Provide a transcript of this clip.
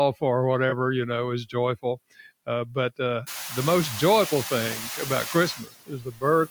for whatever you know is joyful, uh, but uh, the most joyful thing about Christmas is the birth